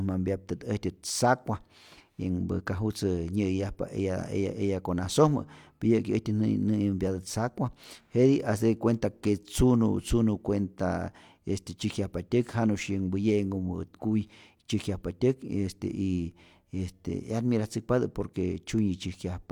näjmampyaptät äjtyät zacua, yänhpa ka jutzä nyä'yäyajpa eya eya eya konasojmä y yäki äjtyät nä nayä nä'yämpyatät zacua, jetij hace de cuenta que tzunu tzunu cuenta este tzyäjkyajpa tyäk janusy yänhpä ye'nhumä kuy tzyäjkyajpa tyäk y este y y este yadmitzäkpatä por que tzyunyi tzyäjkyajpa